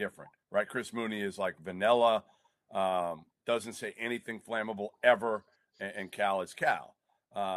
different, right? Chris Mooney is like vanilla, um, doesn't say anything flammable ever, and, and Cal is Cal.